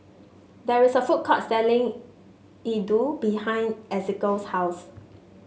there is a food court selling Iaddu behind Ezequiel's house